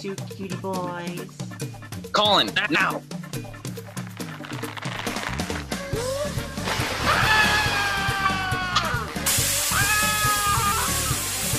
cutie boys? Colin, now!